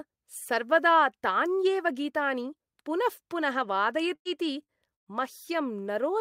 सर्वदा तान्येव गीतानि पुनः पुनः वादयतीति मह्यं न